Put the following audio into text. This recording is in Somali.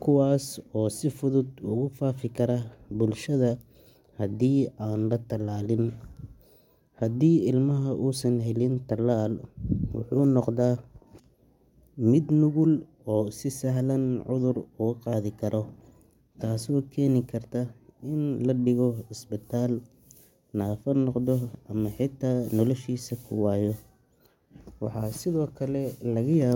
kuwaas oo si fudud ugu faafi kara bulshada haddii aan la talaalin. Haddii ilmuhu uusan helin talaal, wuxuu noqdaa mid nugul oo si sahlan cudur uga qaadi kara, taasoo keeni karta in la dhigo isbitaal, naafo noqdo ama xitaa noloshiisa ku waayo. Waxaa sidoo kale laga